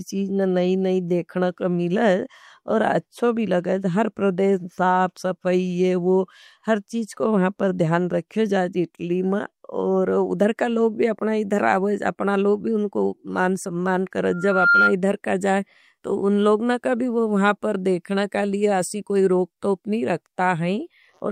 चीज़न न। नई नई देखना का मिला और अच्छो भी लगें, हर प्रदेश साप, सफई, ये, वो। हर चीज़ को वहाँ पर ध्यान रखे जाएं इतली मां और उधर का लोग भी अपना इधर आवेज। अपना लोग भी उनको मां सम्मान कर जब अपना इधर का जाये। तो उन लोग ना कभी वहाँ पर देखना का लिए आशी कोई रोप तो पनी रखता हैं और